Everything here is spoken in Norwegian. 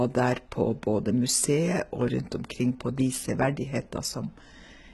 der på både museet og rundt omkring på de severdigheter som